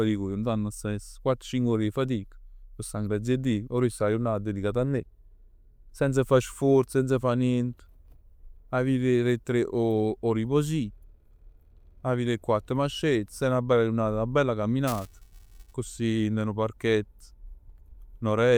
avess essere. Quatt cinc ore 'e fatic p' sta n'grazia 'e Dij. 'O riest d' 'a jurnat dedicata a me, senza fa sfuorz, senza fa nient. 'A via d' 'e tre 'o 'o riposino. 'A via d' 'e quatt m' scet. Se è 'na bella jurnata, 'na bella camminata, accussì dint 'a nu parchett, n'oretta.